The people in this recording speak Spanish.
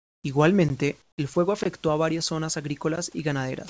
Igualmente, el fuego afectó a varias zonas agrícolas y ganaderas,